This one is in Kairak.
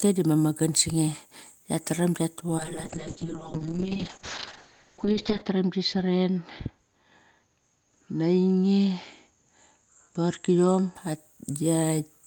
du mamagah sa nge. Kiat taram, kiat tualat nagirong me. Kuir kiat taram gi saren, me ainge ba qarkiom